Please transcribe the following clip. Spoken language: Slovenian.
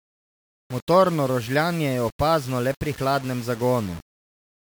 Motorno rožljanje je opazno le pri hladnem zagonu.